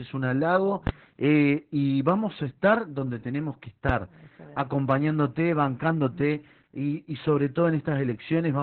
es un halago eh, y vamos a estar donde tenemos que estar, acompañándote, bancándote y, sobre todo en estas elecciones